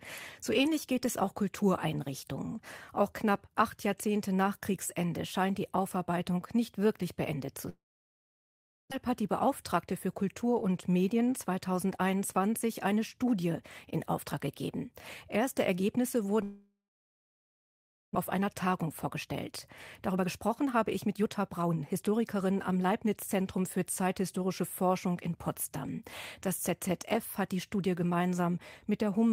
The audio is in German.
so ähnlich geht es auch Kultureinrichtungen. Auch knapp acht Jahrzehnte nach Kriegsende scheint die Aufarbeitung nicht wirklich beendet zu Deshalb hat die Beauftragte für Kultur und Medien 2021 eine Studie in Auftrag gegeben. Erste Ergebnisse wurden auf einer Tagung vorgestellt. Darüber gesprochen habe ich mit Jutta Braun, Historikerin am Leibniz Zentrum für Zeit zeithistorische Forschung in Potsdam. Das ZZF hat die Studie gemeinsam mit der